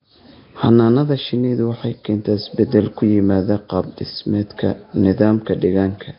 Xannaanada shinnidu waxay keentaa isbeddel ku yimaada qaab-dhismeedka nidaamka deegaanka.